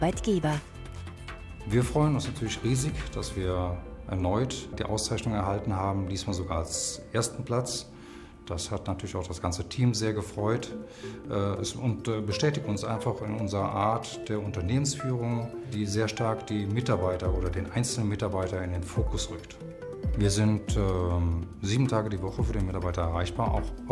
Arbeitgeber. Wir freuen uns natürlich riesig, dass wir erneut die Auszeichnung erhalten haben, diesmal sogar als ersten Platz. Das hat natürlich auch das ganze Team sehr gefreut äh, und äh, bestätigt uns einfach in unserer Art der Unternehmensführung, die sehr stark die Mitarbeiter oder den einzelnen Mitarbeiter in den Fokus rückt. Wir sind ähm, sieben Tage die Woche für den Mitarbeiter erreichbar, auch